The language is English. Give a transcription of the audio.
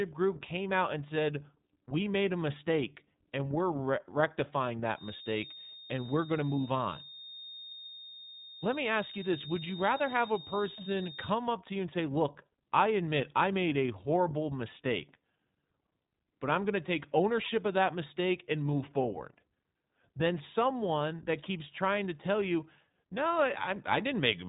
group came out and said, We made a mistake and we're re- rectifying that mistake and we're going to move on. Let me ask you this Would you rather have a person come up to you and say, Look, I admit I made a horrible mistake, but I'm going to take ownership of that mistake and move forward? than someone that keeps trying to tell you, no, I, I didn't make a